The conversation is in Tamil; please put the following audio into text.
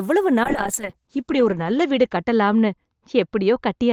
எவ்வளவு நாள் ஆசை இப்படி ஒரு நல்ல வீடு கட்டலாம்னு, எப்படியோ